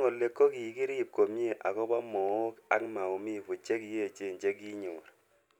oli ko kikirip komie akopo mook ak maumivu che kiechen che kinyor.